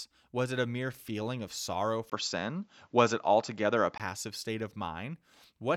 Was it a mere feeling of sorrow for sin? Was it altogether a passive state of mind? What